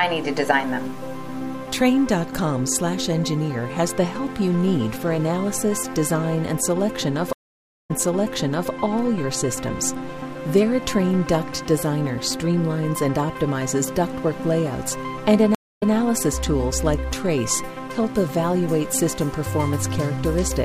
I need to design them. Trane.com slash engineer has the help you need for analysis, design, and selection of all your systems. Their Trane Duct Designer streamlines and optimizes ductwork layouts, and analysis tools like Trace help evaluate system performance characteristics.